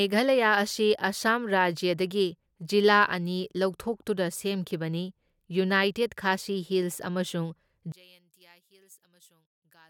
ꯃꯦꯘꯥꯂꯌꯥ ꯑꯁꯤ ꯑꯥꯁꯥꯝ ꯔꯥꯖ꯭ꯌꯗꯒꯤ ꯖꯤꯂꯥ ꯑꯅꯤ ꯂꯧꯊꯣꯛꯇꯨꯅ ꯁꯦꯝꯈꯤꯕꯅꯤ, ꯌꯨꯅꯥꯏꯇꯦꯗ ꯈꯥꯁꯤ ꯍꯤꯜꯁ ꯑꯃꯁꯨꯡ ꯖꯥꯌꯦꯟꯇꯤꯌꯥ ꯍꯤꯜꯁ, ꯑꯃꯁꯨꯡ ꯒꯥꯔꯣ